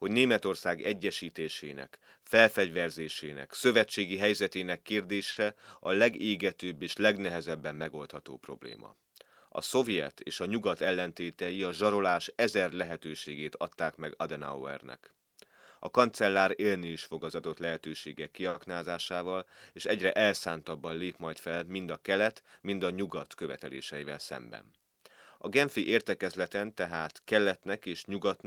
hogy Németország egyesítésének, felfegyverzésének, szövetségi helyzetének kérdése a legégetőbb és legnehezebben megoldható probléma. A szovjet és a nyugat ellentétei a zsarolás ezer lehetőségét adták meg Adenauernek. A kancellár élni is fog az adott lehetőségek kiaknázásával, és egyre elszántabban lép majd fel mind a kelet, mind a nyugat követeléseivel szemben. A Genfi értekezleten tehát keletnek és nyugatnak